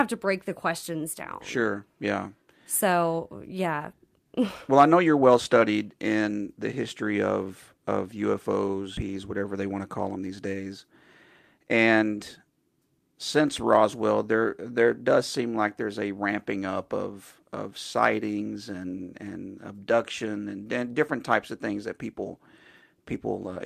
have to break the questions down. Sure. Yeah. So yeah. well, I know you're well studied in the history of of UFOs, UAPs, whatever they want to call them these days, and since Roswell, there there does seem like there's a ramping up of of sightings and and abduction and, and different types of things that people people uh,